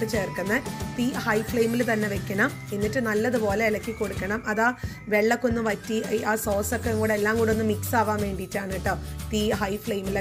ചേർക്കുന്നത് തീ ഹൈ ഫ്ലെയിമിൽ തന്നെ വെക്കണം എന്നിട്ട് നല്ലതുപോലെ ഇളക്കി കൊടുക്കണം അതാ വെള്ളമൊക്കെ ഒന്ന് വറ്റി ആ സോസൊക്കെ കൂടെ എല്ലാം കൂടെ ഒന്ന് മിക്സ് ആവാൻ വേണ്ടിയിട്ടാണ് കേട്ടോ തീ ഹൈ ഫ്ലെയിമിലൊക്കെ